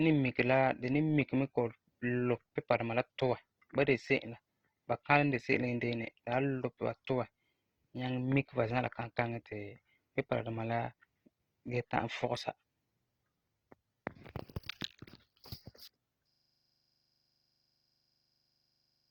ni mike la, di ni mike mɛ kɔ'ɔm lu pipa duma la tuɛ ba de se'em la, ba kãlɛ n de se'em yendeene, la wan lu ti la tuɛ, nyaŋɛ mike ba zãla kankaŋi ti pipa duma la da ta'am fugesa.